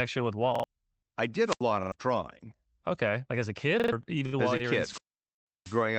connection with Walt? I did lot of drawing. Okay, like as a kid, or even as while you're growing